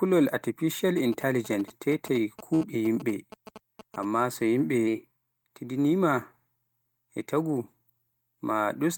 kulol artificial intelligence tetai kuuɗe yimbe, amma so yimɓe tiiɗniima e tago maa